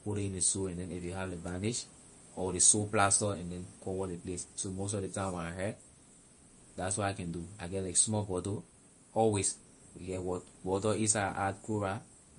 put ley in ley sore if you have lay banish or sore plaster and then cover ley place so most of ley time when I hurt that's what I can do I get like small bottle always you get water in side I add chloride